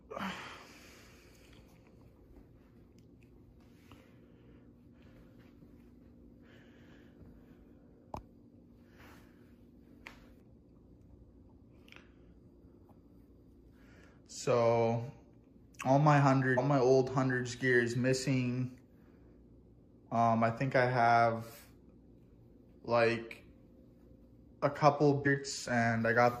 So all my hundred, my old hundreds gear is missing. Um, I think I have like a couple beat t-shirts and I got